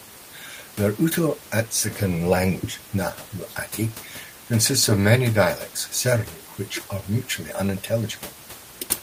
Their Uto-Aztecan language, Nahuatl, consists of many dialects, several of which are mutually unintelligible.